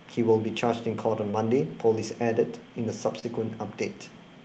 he will be charged in court on Monday police added in a subsequent update